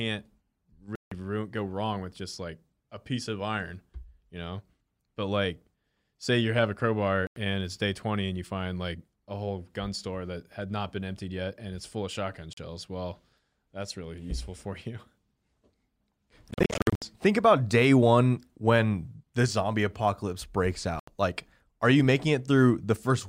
can't really ru- go wrong with just like a piece of iron, you know. But like, say you have a crowbar and it's day 20 and you find like a whole gun store that had not been emptied yet and it's full of shotgun shells. Well, that's really useful for you. No think, true. think about day one when the zombie apocalypse breaks out. Like, are you making it through the first